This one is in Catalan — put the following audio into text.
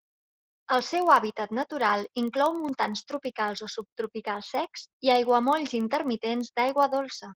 El seu hàbitat natural inclou montans tropicals o subtropicals secs i aiguamolls intermitents d'aigua dolça.